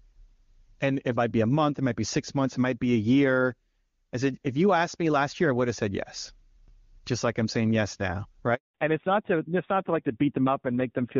And it might be a month, it might be six months, it might be a year. I said, if you asked me last year, I would have said yes. Just like I'm saying yes now, right? And it's not to it's not to like to beat them up and make them feel